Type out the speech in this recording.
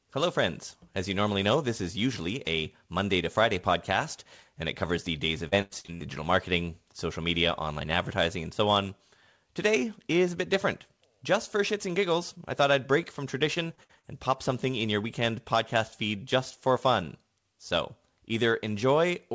Hello, friends. As you normally know, this is usually a Monday to Friday podcast, and it covers the day's events in digital marketing, social media, online advertising, and so on. Today is a bit different. Just for shits and giggles, I thought I'd break from tradition and pop something in your weekend podcast feed just for fun. So, either enjoy